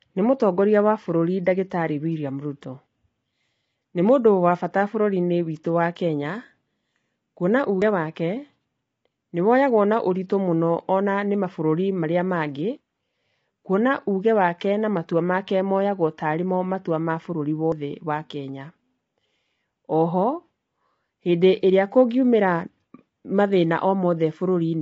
nĩ mũtongoria wa bũrũri ndagĩtarĩ William Ruto. Nĩ mũndũ wa bata bũrũri-inĩ wĩtũ wa Kenya kwona uge wake nĩwoyagwo na ũritũ mũno ona nĩ mabũrũri marĩa mangĩ, kwona uge wake na matua make moyagwo tarĩ mo matua ma bũrũri wothe wa kenya. Oho, hĩndĩ ĩrĩa kũngiumĩra mathĩna o mothe bũrũri-inĩ,